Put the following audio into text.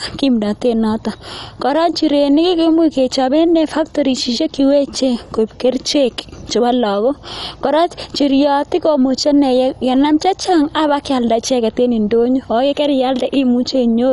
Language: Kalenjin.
kimnotet noto. Kora, nchirenik komuch kechop eng factorishek che echen koip kerichek chebo lakok, kora, nchiriot komuche kenam chechang apa kealda icheket eng indonyo ako keria ialde imuchei inyoru